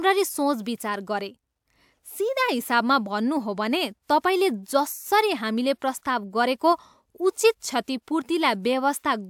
सोचविचार गरेँ। सिधा हिसाबमा भन्नु हो भने तपाईँले जसरी हामीले प्रस्ताव गरेको उचित क्षतिपूर्तिलाई बेवास्ता